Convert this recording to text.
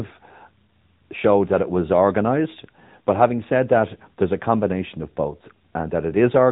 of showed that it was organized. But having said that, there's a combination of both and that it is